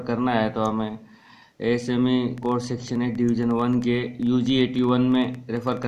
करना है तो हमें S M E course section है डिवीज़न वन के यू जी एटी वन में रेफ़र